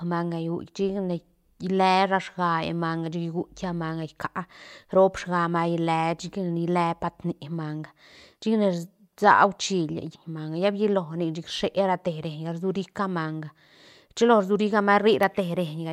manga rguitkia chicane rlea ra sgae manga chic rguitkia manga rcaa roop sga manga rlea chicane rlea pat ni manga chicane rsaa huichile manga lla biloni nic chic rshea ra te reiñ surica manga chilo surica manga rri rate reiñga